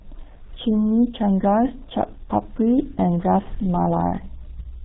Chimichangas Chaat Papri and Ras Malai